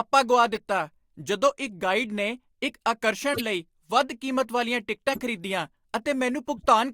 ਆਪਾ ਗੁਆ ਦਿੱਤਾ ਜਦੋਂ ਇੱਕ ਗਾਈਡ ਨੇ ਇੱਕ ਆਕਰਸ਼ਣ ਲਈ ਵੱਧ ਕੀਮਤ ਵਾਲੀਆਂ ਟਿਕਟਾਂ ਖ਼ਰੀਦੀਆਂ ਅਤੇ ਮੈਨੂੰ ਭੁਗਤਾਨ